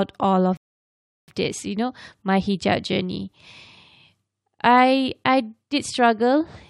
all of this? You know, my hijab journey. I I did struggle